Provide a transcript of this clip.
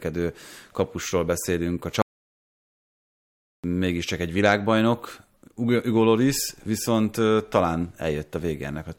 kapusról beszélünk, a mégiscsak egy világbajnok, Ugo Loris viszont talán eljött a vége ennek a